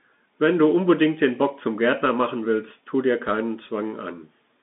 Wenn du unbedingt den Bock zum Gärtner machen willst, tu dir keinen Zwang an!